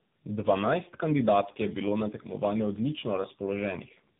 Dvanajst kandidatk je bilo na tekmovanju odlično razpoloženih.